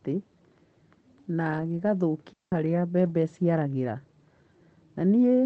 na gĩgathũkia harĩa mbembe ĩciaragĩra. Na nĩ